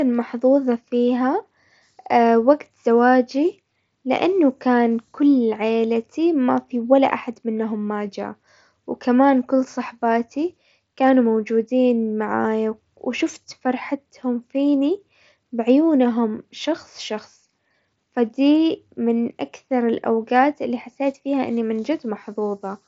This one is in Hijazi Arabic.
محظوظة فيها وقت زواجي، لانه كان كل عيلتي، ما في ولا احد منهم ما جا، وكمان كل صحباتي كانوا موجودين معايا، وشفت فرحتهم فيني بعيونهم شخص شخص، فدي من اكثر الاوقات اللي حسيت فيها اني من جد محظوظة